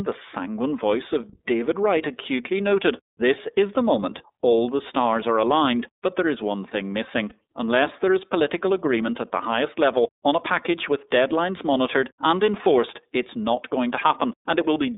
the sanguine voice of David Wright acutely noted this is the moment, all the stars are aligned, but there is one thing missing unless there is political agreement at the highest level on a package with deadlines monitored and enforced, it's not going to happen, and it will be